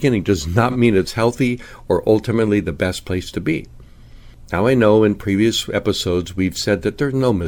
beginning does not mean it's healthy or ultimately the best place to be. Now, I know in previous episodes we've said that there's no